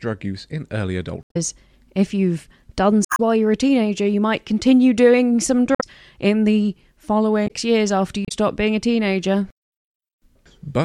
drug use in early adulthood. Because if you've done while you're a teenager, you might continue doing some in the following six years after you stop being a teenager. But